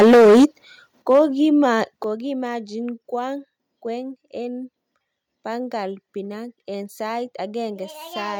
komaloit, kokokimagin kwang kweng en pangkal pinag en sait agenge sai